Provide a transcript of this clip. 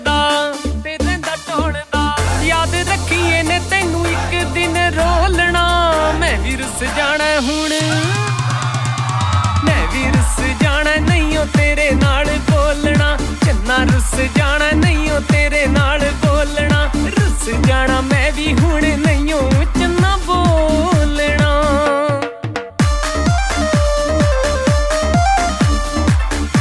ਤੇ ਰਹਿੰਦਾ ਟੋਲਦਾ ਯਾਦ ਰੱਖੀਏ ਨੇ ਤੈਨੂੰ ਇੱਕ ਦਿਨ ਰੋਲਣਾ ਮੈਂ ਵੀ ਰੁੱਸ ਜਾਣਾ ਹੁਣ ਮੈਂ ਵੀ ਰੁੱਸ ਜਾਣਾ ਨਹੀਂ ਉਹ ਤੇਰੇ ਨਾਲ ਬੋਲਣਾ ਚੰਨਾ ਰੁੱਸ ਜਾਣਾ ਨਹੀਂ ਉਹ ਤੇਰੇ ਨਾਲ ਬੋਲਣਾ ਰੁੱਸ ਜਾਣਾ ਮੈਂ ਵੀ ਹੁਣ